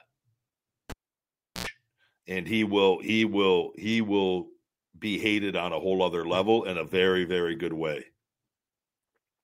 and he will he will he will be hated on a whole other level in a very very good way.